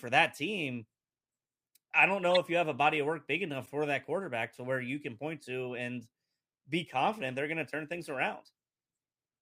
for that team, I don't know if you have a body of work big enough for that quarterback to where you can point to and be confident they're going to turn things around.